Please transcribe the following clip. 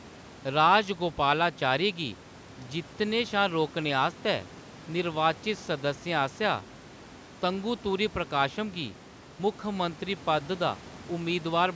राजगोपालाचारी गी जित्तने शा रोकने आस्तै निर्वाचित सदस्यें आसेआ तंगुतुरी प्रकाशम गी मुक्खमंत्री पद दा अमेदवार